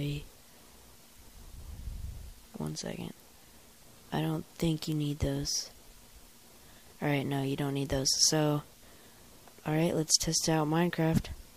one second I don't think you need those alright no you don't need those so alright let's test out Minecraft